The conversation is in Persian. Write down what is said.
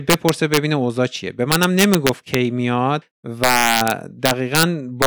بپرسه ببینه اوضاع چیه به منم نمیگفت کی میاد و دقیقا